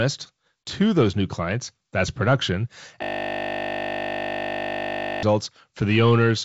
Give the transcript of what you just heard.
to those new clients, that's production, results for the owners,